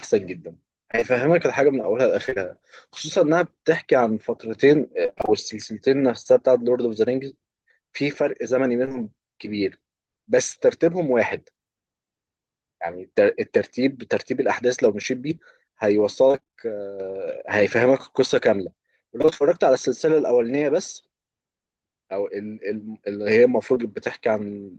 احسن جدا هيفهمك الحاجه من اولها لاخرها خصوصا انها بتحكي عن فترتين آه، او السلسلتين نفسها بتاعت لورد اوف ذا رينجز في فرق زمني بينهم كبير بس ترتيبهم واحد يعني التر- الترتيب ترتيب الاحداث لو مشيت بيه هيوصلك آه، هيفهمك القصه كامله ولو اتفرجت على السلسله الاولانيه بس او ال- ال- اللي هي المفروض بتحكي عن